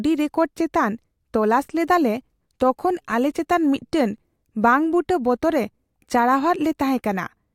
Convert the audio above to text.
record ᱪᱮᱛᱟᱱ ᱛᱚᱞᱟᱥ ᱞᱮᱫᱟᱞᱮ, ᱛᱚᱠᱷᱚᱱ ᱟᱞᱮ ᱪᱮᱛᱟᱱ ᱢᱤᱫᱴᱟᱝ ᱵᱟᱝᱼᱵᱩᱴᱟᱹ ᱵᱚᱛᱚᱨᱼᱮ ᱪᱟᱲᱦᱟᱣᱟᱫ ᱞᱮ ᱛᱟᱦᱮᱸ ᱠᱟᱱᱟ